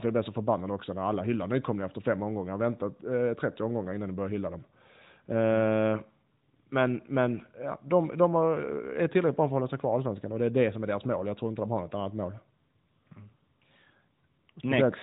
jag blir så förbannad också när alla hyllar nykomlingar efter fem omgångar. Vänta 30 omgångar innan du börjar hylla dem. men men ja, de, de är tillräckligt bra för att hålla sig kvar i Allsvenskan och det är det som är deras mål. Jag tror inte de har något annat mål. Speciellt,